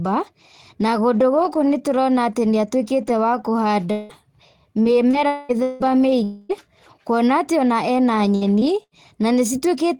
na kũndũ gũkũ nĩtũrona atĩ nĩ atuĩkĩte wa kũhanda mĩmera mĩthemba mĩingĩ, kũona atĩ ona ena nyeni, na nĩcituĩkĩte